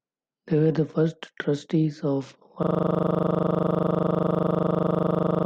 They were the first trustees of what